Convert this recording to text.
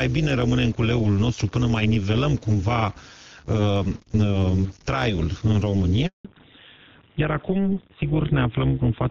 bine rămânem cu leul nostru până mai nivelăm cumva uh, uh, traiul în România, iar acum, sigur, ne aflăm în fața